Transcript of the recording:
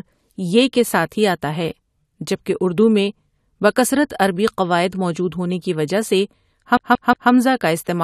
ی کے ساتھی ہی آتا ہے جبکہ اردو میں بکثرت عربی قواعد موجود ہونے کی وجہ سے ہمزہ کا استعمال